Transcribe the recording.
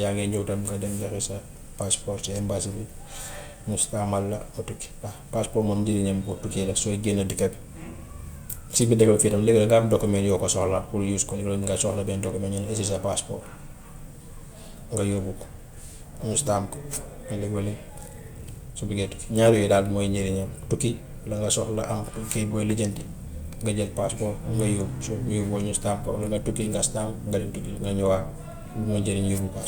yaa ngee ñëw tam nga dem joxe sa passport ci embassy bi ñu stamp la nga tukki. Waa passport moom njëriñam pour tukki la sooy génn dëkka bi si bitti yow fii tam léegi dangaa am document yoo ko soxlaa pour use ko, mu ngi mel ni nga soxla benn document ñu ne indil sa passport nga yóbbu ko mu stamp ko su buggee tukki, ñaar yooyu daal mooy njëriñam tukki walla nga soxla am këyit booy lijjanti nga jël passport nga yóbbu soo ko yóbboo ñu stamp ko nga tukki nga ñëwaat loolu mooy njëriñu